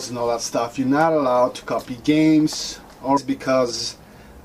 and all that stuff. You're not allowed to copy games or because